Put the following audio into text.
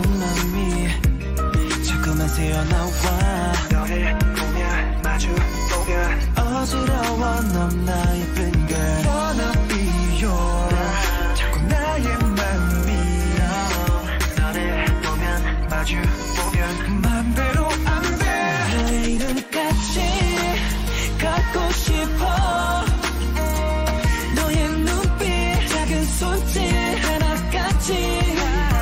you